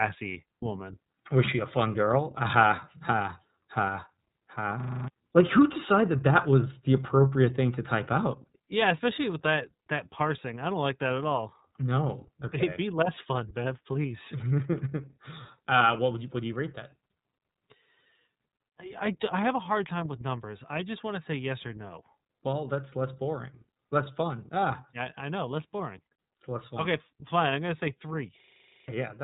sassy woman. Was she a fun girl? Aha, ha, ha, ha. Like, who decided that, that was the appropriate thing to type out? Yeah, especially with that that parsing. I don't like that at all. No. Okay. be less fun, Bev. Please. uh, what would you? What do you rate that? I, I, I have a hard time with numbers. I just want to say yes or no. Well, that's less boring, less fun. Ah, yeah, I know, less boring. It's less fun. Okay, f- fine. I'm gonna say three. Okay, yeah,